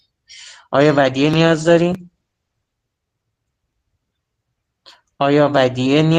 آیا ودیعه